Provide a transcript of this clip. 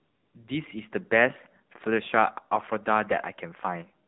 this is the best Fettuccine Alfredo that I can find